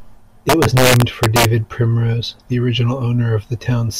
It was named for David Primrose, the original owner of the town